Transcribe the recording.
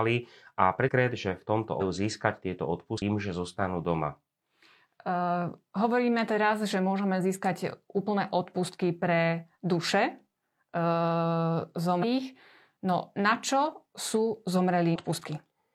a pre dekret, že v tomto dajú získať tieto odpusky tým, že zostanú doma. Uh, hovoríme teraz, že môžeme získať úplné odpustky pre duše uh, zomrelých. No na čo sú zomrelým odpustky?